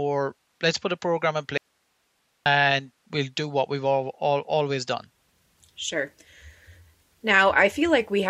more. Let's put a program in place, and we'll do what we've all, all always done. Sure. Now, I feel like we